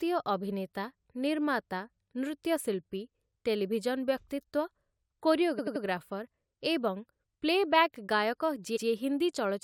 ଅଭିନେତା, ନିର୍ମାତା, ନୃତ୍ୟଶିଳ୍ପୀ, ଟେଲିଭିଜନ୍‌ ବ୍ୟକ୍ତିତ୍ୱ, କୋରିଓଗ୍ରାଫର ଏବଂ ପ୍ଲେବ୍ୟାକ୍ ଗାୟକ ଯିଏ ହିନ୍ଦୀ